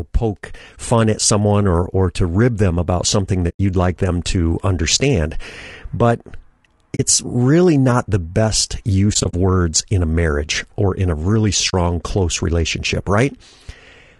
poke fun at someone or, or to rib them about something that you'd like them to understand. But it's really not the best use of words in a marriage or in a really strong, close relationship, right?